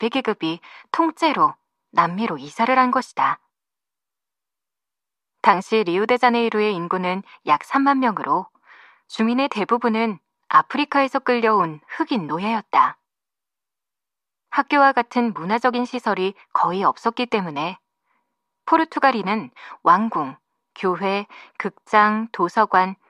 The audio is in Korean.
지배계급이 통째로 남미로 이사를 한 것이다. 당시 리우데자네이루의 인구는 약 3만 명으로 주민의 대부분은 아프리카에서 끌려온 흑인 노예였다. 학교와 같은 문화적인 시설이 거의 없었기 때문에 포르투갈인은 왕궁, 교회, 극장, 도서관,